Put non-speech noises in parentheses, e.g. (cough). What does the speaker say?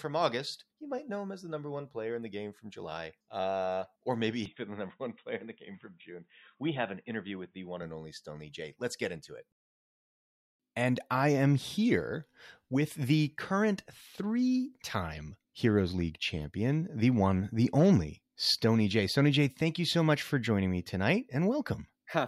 from August. You might know him as the number one player in the game from July, uh, or maybe (laughs) even the number one player in the game from June. We have an interview with the one and only Stoney J. Let's get into it and I am here with the current three time Heroes League champion, the one, the only Stoney J. Stoney J, thank you so much for joining me tonight and welcome. Ha,